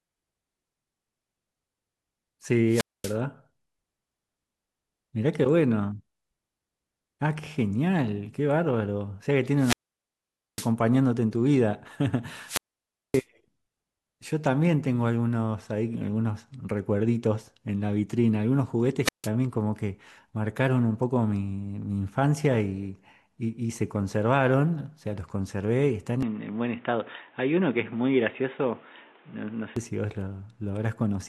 Sí, acuerda. Mirá qué bueno. Ah, qué genial, qué bárbaro. O sea que tiene acompañándote en tu vida. Yo también tengo algunos ahí, algunos recuerditos en la vitrina, algunos juguetes también como que marcaron un poco mi, mi infancia y, y- y se conservaron, o sea, los conservé y están en, en buen estado. Hay uno que es muy gracioso, no, no sé si vos lo, lo habrás conocido,